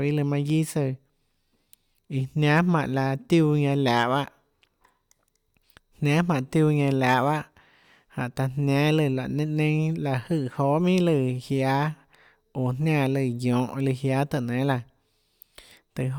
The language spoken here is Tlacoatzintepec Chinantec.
iâ lùã manã guiâ søã iã jniánâ jmánhå laã tiuã ñanã liahå bahâ jniánâ jmánhå tiuã ñanã liahå bahâ jánhå taã jniánâ lùã láhå neinâ láhå jøè johà minhà lùã iã jiáâ oå jniánã lùã guiohå lùã jiáâ tùhå nénâ laã tùhå